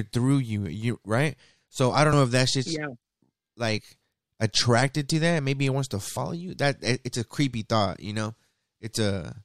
through you. You right? So I don't know if that's just yeah. like attracted to that. Maybe it wants to follow you. That it's a creepy thought, you know. It's a